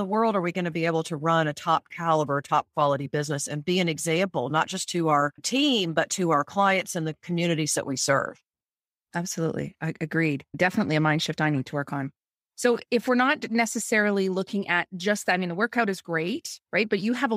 the world are we going to be able to run a top caliber, top quality business and be an example, not just to our team, but to our clients and the communities that we serve? Absolutely. I agreed. Definitely a mind shift I need to work on. So if we're not necessarily looking at just that, I mean, the workout is great, right? But you have a